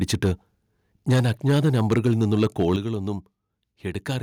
പേടിച്ചിട്ട് ഞാൻ അജ്ഞാത നമ്പറുകളിൽ നിന്നുള്ള കോളുകളൊന്നും എടുക്കാറില്ല